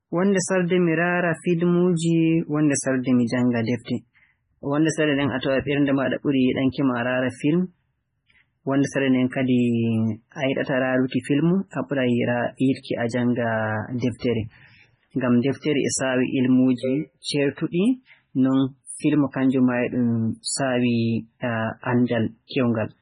wonnde sarde mi raara filmuuji wonnde sarnde jannga defte. Wonnde sarde nden a taway ɓernde maaɗa ɓurii yiɗanki ma a raara filmu, wonnde sarde nden kadi a yiɗataa raaruki filmu a ɓuray raar- a ɓuray yiɗki a jannga deftere. Ngam deftere e saawi ilmuuji ceertuɗi. Non filmu kannjum maa e ɗum saawi anndal keewngal.